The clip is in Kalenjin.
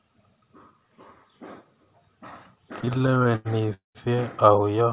Kilewenisyei au yo?